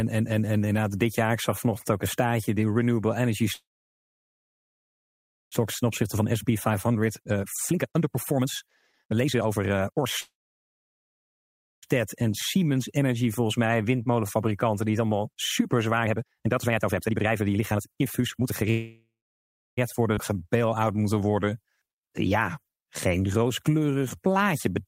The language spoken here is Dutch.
en, en, en inderdaad, dit jaar, ik zag vanochtend ook een staatje, de renewable energy stocks ten opzichte van SP 500, uh, flinke underperformance. We lezen over uh, eh, Orsted en Siemens Energy, volgens mij, windmolenfabrikanten die het allemaal super zwaar hebben. En dat is waar jij het over hebt. Hè? Die bedrijven die liggen aan het infuus, moeten gered worden, ook gebail-out moeten worden. Ja, geen rooskleurig plaatje.